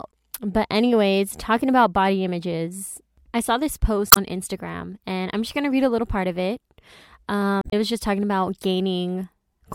But, anyways, talking about body images I saw this post on Instagram and I'm just going to read a little part of it. Um, it was just talking about gaining